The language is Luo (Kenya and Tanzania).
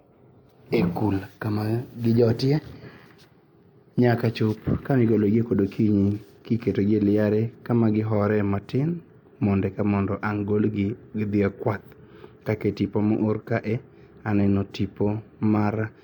e kul kama gijotie nyaka chop kama igologie kod okinyi kiketogi e liare kama gihore matin mondo ang' golgi gidhie kwath. Katetipo moro kae aneno tipo mar